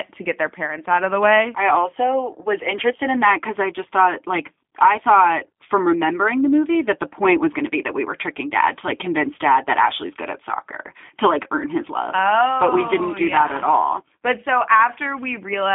to get their parents out of the way. I also was interested in that because I just thought, like, I thought from remembering the movie that the point was going to be that we were tricking dad to like convince dad that Ashley's good at soccer to like earn his love. Oh, but we didn't do yeah. that oh, at all. But so after we